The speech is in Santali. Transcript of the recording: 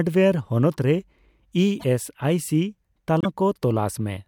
ᱦᱟᱨᱰᱣᱭᱟᱨ ᱦᱚᱱᱚᱛ ᱨᱮ ᱤ ᱮᱥ ᱟᱭ ᱥᱤ ᱛᱟᱞᱢᱟ ᱠᱚ ᱛᱚᱞᱟᱥ ᱢᱮ ᱾